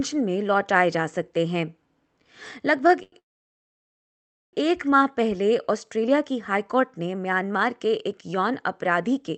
में लौटाए जा सकते हैं लगभग एक माह पहले ऑस्ट्रेलिया की हाईकोर्ट ने म्यांमार के एक यौन अपराधी के